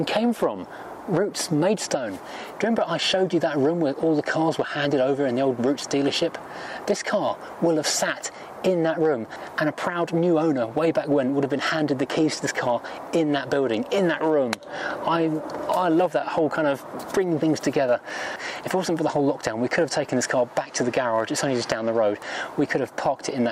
came from. Rootes Maidstone. Do you remember I showed you that room where all the cars were handed over in the old Rootes dealership? This car will have sat in that room and a proud new owner way back when would have been handed the keys to this car in that building in that room i i love that whole kind of bringing things together if it wasn't for the whole lockdown we could have taken this car back to the garage it's only just down the road we could have parked it in